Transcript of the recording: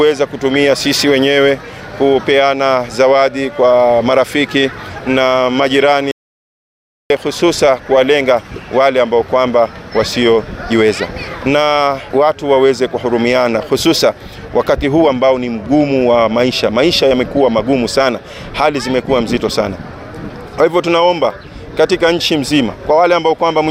kuweza kutumia sisi wenyewe kupeana zawadi kwa marafiki na majirani hususa kuwalenga wale ambao kwamba wasiojiweza, na watu waweze kuhurumiana, hususa wakati huu ambao ni mgumu wa maisha. Maisha yamekuwa magumu sana, hali zimekuwa mzito sana. Kwa hivyo tunaomba katika nchi mzima kwa wale ambao kwamba